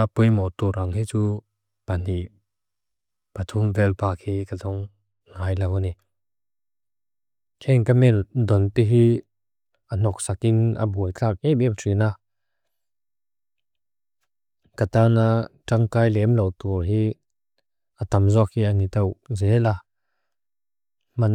pwin moturang hî tsu pan hî batun velpaki katong hâi lavuni. Keim kamêl dondihî anok sakin a bwoy klawt ne biem tʃina. Katana tʃangkai leem lautur hî a tamzok hî a nidau zihela. Man